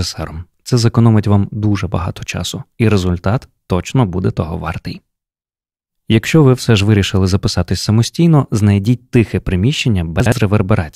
Це зекономить вам дуже багато часу, і результат точно буде того вартий. Якщо ви все ж вирішили записатись самостійно, знайдіть тихе приміщення без реверберації